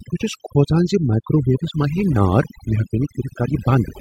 بہٕ چھس كھوژان زِ مائکرو ویوس ما ہییہِ نار۔ مہربٲنی کٔرتھ کر یہ بند ۔